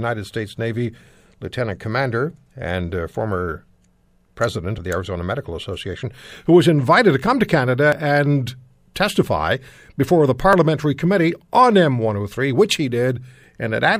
United States Navy lieutenant commander and uh, former president of the Arizona Medical Association, who was invited to come to Canada and testify before the parliamentary committee on M103, which he did, and at